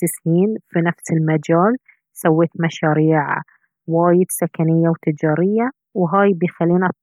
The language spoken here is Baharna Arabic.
سنين في نفس المجال سويت مشاريع وايد سكنية وتجارية وهاي بيخلينا